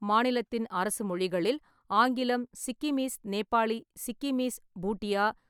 மாநிலத்தின் அரசு மொழிகளில் ஆங்கிலம், சிக்கிமீஸ் நேபாளி, சிக்கிமீஸ் (பூட்டியா),